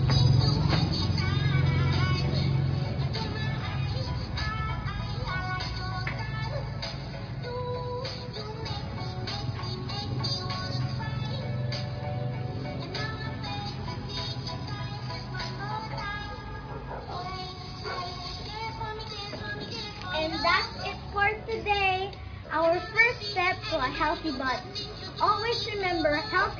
that's it for today. Our first step to a healthy body. Always remember, health